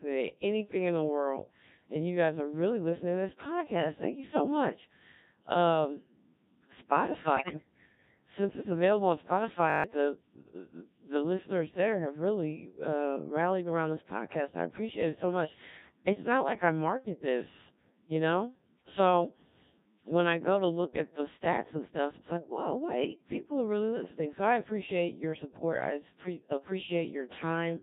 listening to anything in the world. And you guys are really listening to this podcast. Thank you so much. Um, Spotify, since it's available on Spotify, the the listeners there have really uh, rallied around this podcast. I appreciate it so much. It's not like I market this, you know? So when I go to look at the stats and stuff, it's like, whoa, wait, people are really listening. So I appreciate your support. I pre- appreciate your time